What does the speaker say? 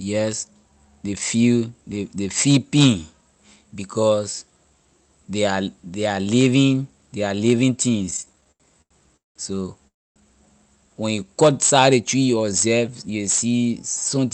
Yes ley feel ley ley feel pain because they are li- they are living they are living things so when you cut side ley tree you observe you will see something